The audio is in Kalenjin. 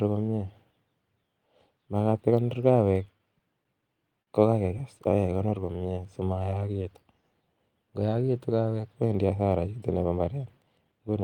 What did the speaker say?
komyie sima yakitu. Po kamanuuut inge kondor